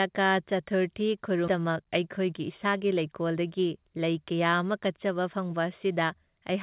ꯆꯊꯨꯔꯊꯤ ꯈꯨꯔꯨꯝꯕꯒꯤꯗꯃꯛ ꯑꯩꯈꯣꯏꯒꯤ ꯏꯁꯥꯒꯤ ꯂꯩꯀꯣꯜꯗꯒꯤ ꯂꯩ ꯀꯌꯥ ꯑꯃ ꯀꯠꯆꯕ ꯐꯪꯕ ꯑꯁꯤꯗ